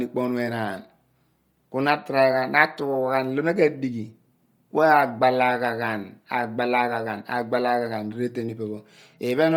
ikpona phe enaan kuna atuugha id na kadighi kui gbalahahan retan phipepho for